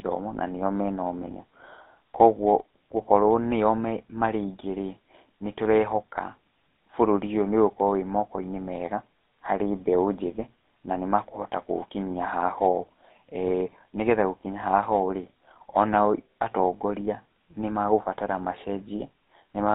gĩthomo na nĩo mena ũmenyo. Koguo gũkorwo nĩo marĩ aingĩ rĩ, nĩ tũrehoka bũrũri-inĩ ũyũ nĩ ũgũkorwo ũrĩ moko-inĩ mega harĩ mbeũ njĩthĩ na nĩ makũhota kũũkinyia haha ũũ. Nĩgetha gũkinya haha ũũ rĩ, ona o atongoria nĩ magũbatara macenjia, nĩ